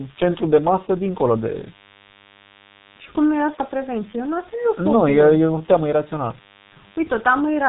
centru de masă dincolo de... Și cum nu e asta prevenție? Nu, asta nu e o fobie. Nu, e, e o teamă irațională. Uite, o teamă